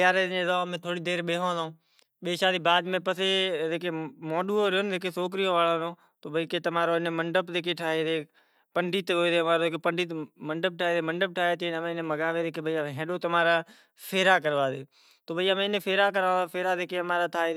بیہارے زوں موڈوں ریا جیکے سوکریوں واڑو ریو منڈپ ٹھائیں منگائیں ہیلو تمار پھیرا